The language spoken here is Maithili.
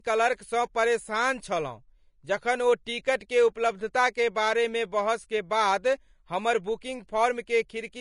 क्लर्क सँ परेशान छलहुँ जखन ओ टिकट के उपलब्धता के बारे मे बहस के बाद हमर बुकिंग फॉर्म केँ खिड़की